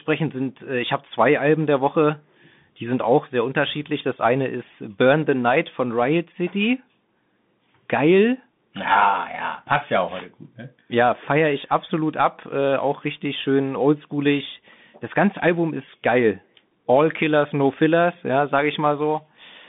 Dementsprechend sind, äh, ich habe zwei Alben der Woche, die sind auch sehr unterschiedlich. Das eine ist Burn the Night von Riot City. Geil. Ja, ja, passt ja auch heute gut. Ne? Ja, feiere ich absolut ab. Äh, auch richtig schön oldschoolig. Das ganze Album ist geil. All Killers, No Fillers, ja, sage ich mal so.